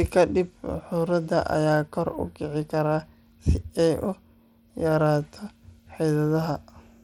ka dib, huurada ayaa kor u kici karta si ay u yaraato xididadaada.